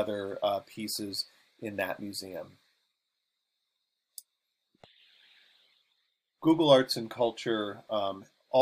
other uh, pieces in that museum. Google Arts and Culture um,